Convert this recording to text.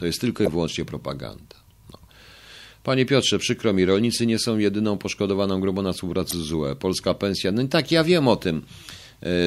to jest tylko i wyłącznie propaganda. No. Panie Piotrze, przykro mi, rolnicy nie są jedyną poszkodowaną grupą na współpracy z UE. Polska pensja, no i tak, ja wiem o tym. Y,